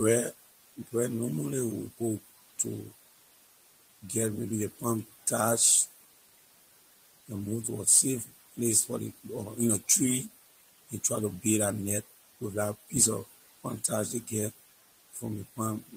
Bread bread normally will go to get maybe ley palm tarsh and move to a safe place for ley or in a tree and try to build la net with that piece of palm tarsh ley get from ley palm